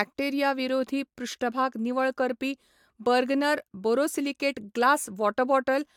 bacteria विरोधी पृष्ठभाग निवळ करपी, Bergner borosilicate glass water bottle